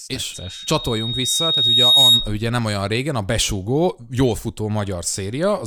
És tetszes. csatoljunk vissza, tehát ugye, an, ugye nem olyan régen a Besúgó, jól futó magyar széria,